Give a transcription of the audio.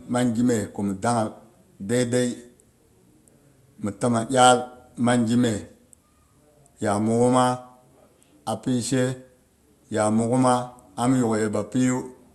amng gi meh ku mhi dangha daidai mhi timma iyal mang gi meeh ya mughuma a pishe ya mughuma am yugh ye bapiyu